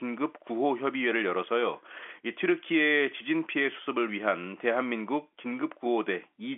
긴급 구호 협의회를 열어서요. 이 튀르키예 지진 피해 수습을 위한 대한민국 긴급 구호대